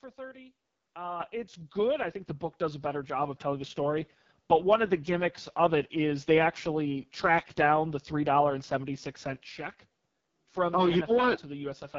for thirty. Uh, it's good. I think the book does a better job of telling the story. But one of the gimmicks of it is they actually track down the three dollar and seventy six cent check from oh, the NFL to the USFL.